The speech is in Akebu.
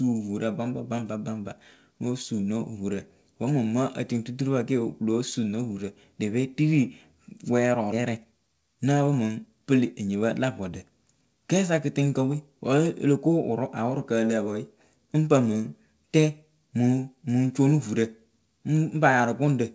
suu vurǝ baŋba baŋba baŋba Nóo suu no vurǝ wǝ mɨŋ mɨtɨŋ tuturupǝ ke oo pɨ lóo suu no vurǝ ɖope rirɨ wɛrɔɔrǝ krɛŋ nǝ́ǝ pɨ mɨŋ pɨlɨ enyipǝ la vɔɖǝ. Ksa kɨtɨŋkǝ we wǝ oloko wʊrʊ awʊrʊkǝ ǝ lǝ́ǝ pǝ we ŋ pǝ mɨŋ tɛ mɨŋ co nɨ vurǝ ŋ ba ya rɨ gʊŋrǝ